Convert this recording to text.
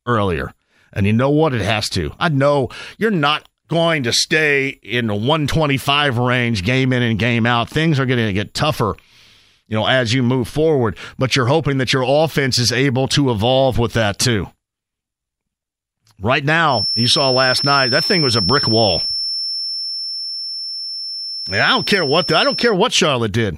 earlier. And you know what? It has to. I know you're not going to stay in the 125 range game in and game out. Things are going to get tougher, you know, as you move forward, but you're hoping that your offense is able to evolve with that too. Right now, you saw last night, that thing was a brick wall. And I don't care what the, I don't care what Charlotte did.